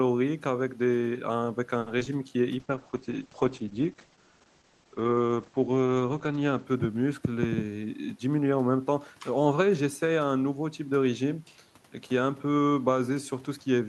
avec des, avec un régime qui est hyper protéidique euh, pour euh, regagner un peu de muscle et diminuer en même temps. Euh, En vrai, j'essaie un nouveau type de régime qui est un peu basé sur tout ce qui est